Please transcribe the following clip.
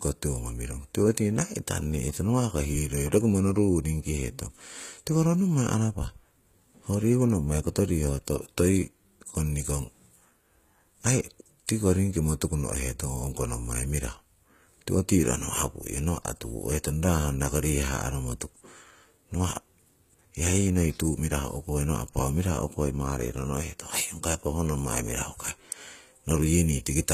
tiwongomirong, tiwo tinno aii itannuhetong, nawa'ko hiroroi yii roki monoruyu ringkihetong. Tiko ro nommai arapah, ho riku nommai koto riho toiyi konnikong aii tikiko konnimotuku no'hetong ho ongko nommai mirahu. Tiwotiro pu'henro nawa tuu o'hetong raa honnakori yii haharoromotuku, nawa' hiya yii noi tuu mirahu ongonoi nawa' paau yii mirahu ukoi mari'ro no'hetong aii ong kai koh nommai mirahu kai, noru yii nii tiki